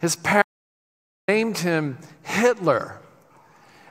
His parents named him Hitler.